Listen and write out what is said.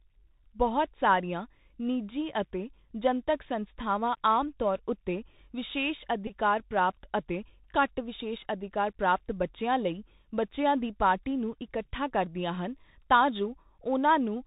ਬਹੁਤ ਸਾਰੀਆਂ ਨਿਜੀ ਅਤੇ ਜਨਤਕ ਸੰਸਥਾਵਾਂ ਆਮ ਤੌਰ ਉੱਤੇ ਵਿਸ਼ੇਸ਼ ਅਧਿਕਾਰ ਪ੍ਰਾਪਤ ਅਤੇ ਘੱਟ ਵਿਸ਼ੇਸ਼ ਅਧਿਕਾਰ ਪ੍ਰਾਪਤ ਬੱਚਿਆਂ ਲਈ, ਬੱਚਿਆਂ ਦੀ ਪਾਰਟੀ ਨੂੰ ਇਕੱਠਾ ਕਰਦੀਆਂ ਹਨ ਤਾਂ ਜੋ ਉਨ੍ਹਾਂ ਨੂੰ